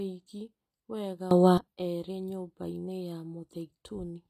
wĩigi wega wa erĩ nyũmba-inĩ ya Mũtheituni